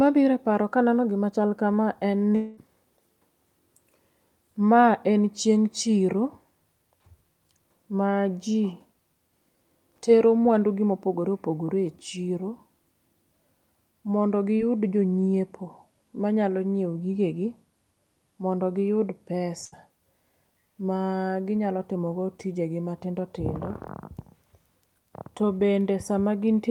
ma biro e paro ka aneno gi ma kama en ma en chieng chiro ma ji tero mwandu gi ma opogore opogore e chiro mondo gi yud jo ngiepo ma nyalo nyiewo gige mondo gi yud pesa ma gi nyalo timo go tije gi matindo tindo to bende seche ma gin